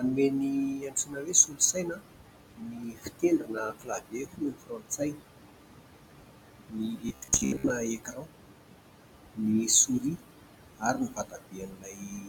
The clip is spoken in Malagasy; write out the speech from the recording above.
manome ny antsoina hoe solosaina an ny fitendry na clavier hoy ny frantsay, ny efijery na ecran, ny souris ary ny vataben'ilay